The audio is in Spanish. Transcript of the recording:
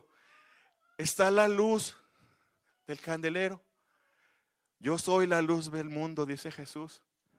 Está la luz del candelero. Yo soy la luz del mundo, dice Jesús.